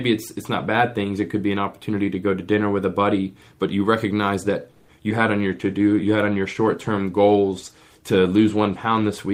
maybe it's it's not bad things. It could be an opportunity to go to dinner with a buddy, but you recognize that you had on your to do, you had on your short term goals to lose one pound this